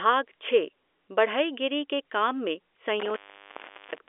भाग छः बढ़ईगिरी के काम में संयोजन